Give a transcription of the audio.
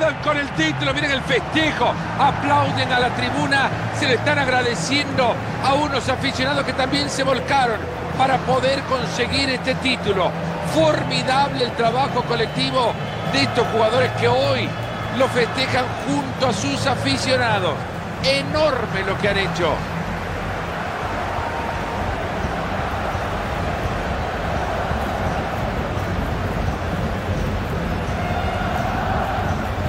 con el título, miren el festejo, aplauden a la tribuna, se le están agradeciendo a unos aficionados que también se volcaron para poder conseguir este título. Formidable el trabajo colectivo de estos jugadores que hoy lo festejan junto a sus aficionados. Enorme lo que han hecho.